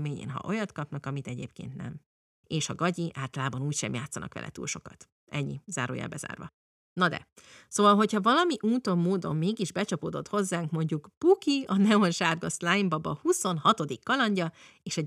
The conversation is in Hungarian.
ha olyat kapnak, amit egyébként nem. És a gagyi általában úgysem játszanak vele túl sokat. Ennyi, zárójelbe zárva. Na de, szóval, hogyha valami úton módon mégis becsapódott hozzánk mondjuk Puki, a sárga slime baba 26. kalandja, és a